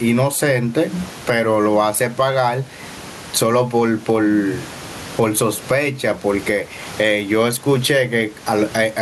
inocente, pero lo hace pagar solo por, por, por sospecha, porque eh, yo escuché que al- eh,